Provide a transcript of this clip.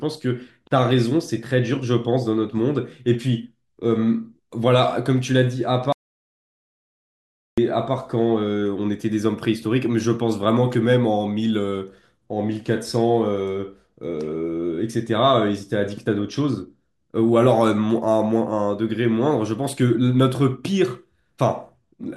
pense que t'as raison, c'est très dur, je pense, dans notre monde. Et puis, euh, voilà, comme tu l'as dit, à part des, à part quand euh, on était des hommes préhistoriques, mais je pense vraiment que même en 1000, euh, en 1400, euh, euh, etc., euh, ils étaient addicts à d'autres choses, Euh, ou alors euh, mo- à un, moins- à un degré moindre. Je pense que notre pire, enfin,